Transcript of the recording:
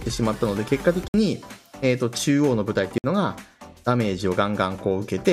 てしまったので結果的に、えーと、と中央の部隊ってのがダメージをガンガンこう受け